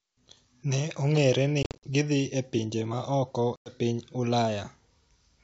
Ne ong�ere ni gidhi e pinje ma oko piny Ulaya .